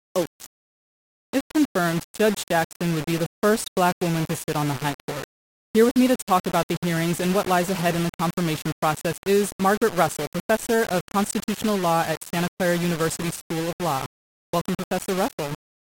oath. If confirmed, Judge Jackson would be the first black woman to sit on the High Court. Here with me to talk about the hearings and what lies ahead in the confirmation process is Margaret Russell, professor of constitutional law at Santa Clara University School of Law. Welcome, Professor Russell.